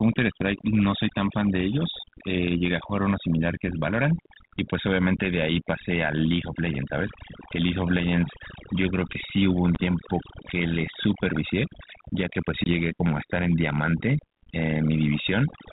Counter-Strike no soy tan fan de ellos. Eh, llegué a jugar uno similar que es Valorant y pues obviamente de ahí pasé al League of Legends, ¿sabes? Que League of Legends yo creo que sí hubo un tiempo que le supervicié, ya que pues sí llegué como a estar en diamante eh, en mi división